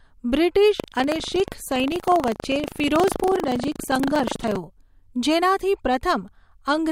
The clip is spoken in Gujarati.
બ્રિટિશ અને શીખ સૈનિકો વચ્ચે ફિરોઝપુર નજીક સંઘર્ષ થયો, જેનાથી પ્રથમ